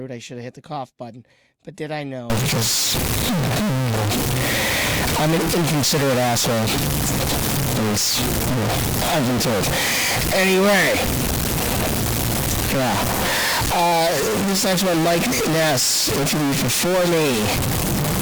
should have hit the cough button, but did I know? Because yeah, I am an inconsiderate asshole. At least, you know, I've been told. Anyway, yeah. Uh, this next one, Mike Ness. If you leave before me,